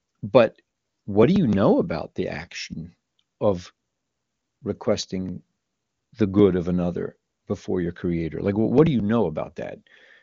But what do you know about the action of requesting the good of another before your creator? Like, what do you know about that?